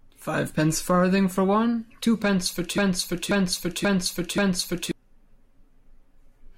‘Fivepence farthing for one—Twopence for two,’